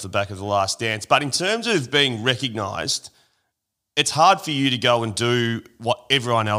the back of the Last Dance. But in terms of being recognised, it's hard for you to go and do what everyone else